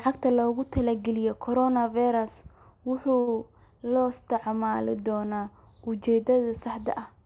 Lacagta loogu talagalay Coronavirus waxaa loo isticmaali doonaa ujeedadeeda saxda ah.